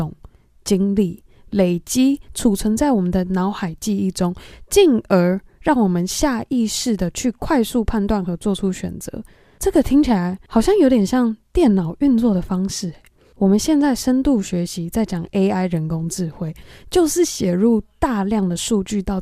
经历。累积储存在我们的脑海记忆中，进而让我们下意识的去快速判断和做出选择。这个听起来好像有点像电脑运作的方式。我们现在深度学习在讲 AI 人工智慧，就是写入大量的数据到